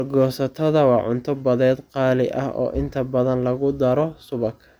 Aargoosatada waa cunto badeed qaali ah oo inta badan lagu daro subag.